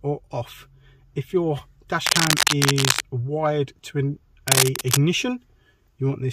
or off if your dash cam is wired to an a ignition, you want this